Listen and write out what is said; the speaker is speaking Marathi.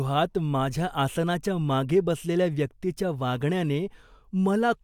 माझ्या आसनाच्या मागे बसलेल्या व्यक्तीच्या वागण्याने मला